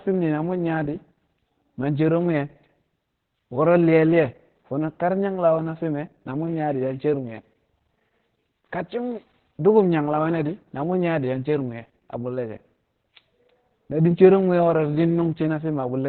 fi̱m di̱ na mu̱ nyaa di̱ mang cero mwu̱ye̱ wo̱ro̱ nli̱ye̱ li̱ye̱ fo̱no̱ kar nyangla na fi̱m e̱ na mu̱ nyaa di̱ yang cer mwu̱ye̱ ka shi̱ du̱ku̱m nyangla we̱ne̱ di̱ na mu̱ nyaa di̱ yang cer mwu̱ye̱ a bu̱lle̱ she̱. Na di̱ cer mwu̱ye̱ wo̱ro̱ di̱ di̱ nyi̱m shi̱ na fi̱m a bu̱lle̱